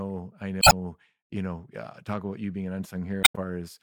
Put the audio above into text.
know. I know. You know. Uh, talk about you being an unsung hero far as